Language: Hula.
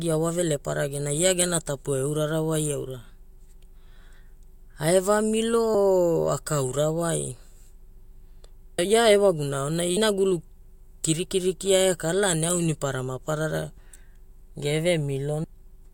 agiao wavelepara gena ia gena tapua eurarawai aura, aae vamilo akaura wai. ia iwaguna aonai inagulu kirikiri kia ekala ne aunipara maparara geve milona,